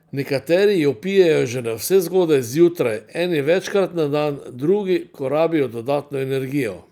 Nekateri jo pijejo že navsezgodaj zjutraj, eni večkrat na dan, drugi, ko rabijo dodatno energijo.